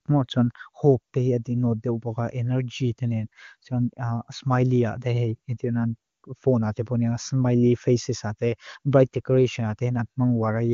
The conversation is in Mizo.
mo, tsun hope de he, adi no, deopo ka energy de ne, tsun smiley a, de he. Iti nan phone a, te pon nian smiley faces a te, bright decoration a te, na manguwa ra